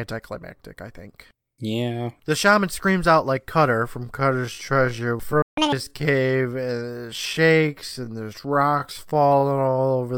anticlimactic, I think. Yeah. The shaman screams out like Cutter from Cutter's Treasure from in his cave, and it shakes, and there's rocks falling all over